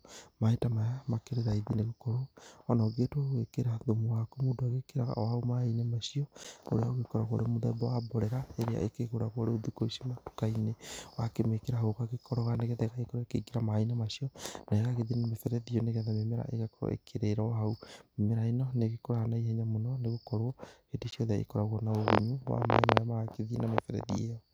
maaĩ ta maya makĩrĩraithi nĩ gũkorwo o na ũngĩtua gwĩkĩra thumu waku mũndũ agĩkĩraga o hau maaĩ-inĩ macio ũrĩa ũgĩkoragwo ũrĩ mũthemba wa mborera ĩrĩa ĩkĩgũragwo ĩkĩgũragwo thikũ ici matukainĩí, ũgakĩmĩkĩra hau ũgagĩkoroga nĩgetha ĩgagĩkorwo ĩkĩingĩra maaĩ-inĩ macio na ĩgagĩthiĩ na mĩberethi ĩ yo nĩgetha mĩmera ĩgagĩkorwo ĩkĩrĩra o hau, mĩmera ĩ no nĩĩgĩkũraga na ihenya mũno nĩgũkorwo hĩndĩ ciothe ĩkoragwo na ũgunyu wa maaĩ marĩa maragĩthiĩ na mĩberethi ĩyo.